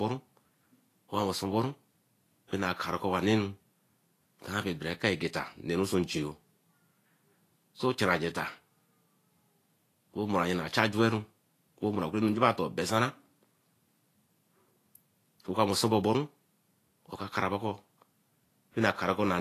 wey wasenboru anna akaseru ko owa nenu bere eka egeta so nchin oo so chan ageta omre ba cha juanru ko enu besaran oka wosomoberu aka karu ko